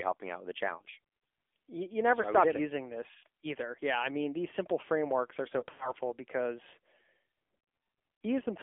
helping out with the challenge. You, you never stop using it. this either. Yeah. I mean, these simple frameworks are so powerful because use them